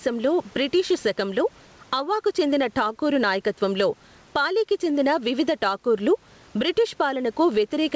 British శకంలో ఔవాకు చెందిన ఠాకూరు నాయకత్వంలో పాలీకి చెందిన వివిధ ఠాకూర్లు బ్రిటిషు పాలనకు వ్యతిరేకంగా